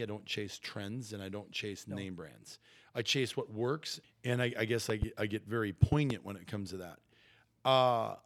I don't chase trends and I don't chase no. name brands. I chase what works. And I, I guess I get, I get, very poignant when it comes to that. Uh,